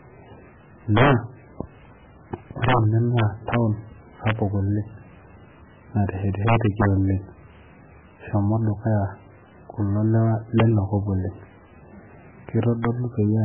naa taon sapuk ena oleng nateshetisheteki oleng ,eshomo kulo lewa lena kop dukuya oleng .kitodolu doi